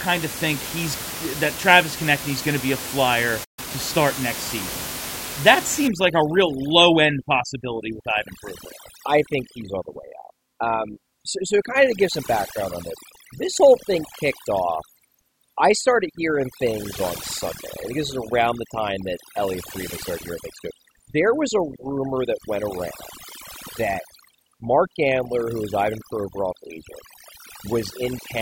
kind of think he's that Travis is going to be a flyer to start next season. That seems like a real low end possibility with Ivan Provorov. I think he's on the way out. Um, so, so kind of to give some background on this, this whole thing kicked off. I started hearing things on Sunday. I think this is around the time that Elliotte Friedman started hearing things too. There was a rumor that went around that Mark Gandler, who is Ivan Provorov's agent, was in